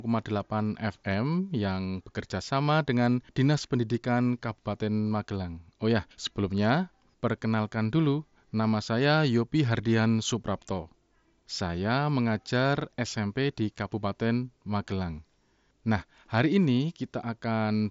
96,8 FM yang bekerja sama dengan Dinas Pendidikan Kabupaten Magelang. Oh ya, sebelumnya perkenalkan dulu nama saya Yopi Hardian Suprapto. Saya mengajar SMP di Kabupaten Magelang. Nah, hari ini kita akan